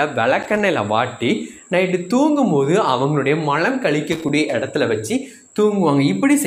விளக்கெண்ணில் வாட்டி நைட்டு தூங்கும்போது அவங்களுடைய மலம் கழிக்கக்கூடிய இடத்துல வச்சு தூங்குவாங்க இப்படி